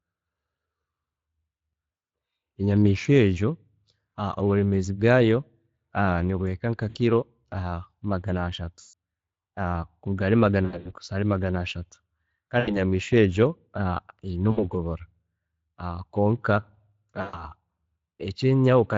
enyamishwa egyo oburemeezi bwayo burahika nka kiro magana ashatu, kuruga ahari magana abiri kuhisya ahari magana ashatu. Kandfi enyamiishwa egyo eyine omugobora kwonka ekyenyahukanisa